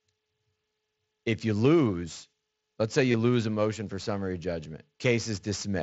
if you lose, let's say you lose a motion for summary judgment, case is dismissed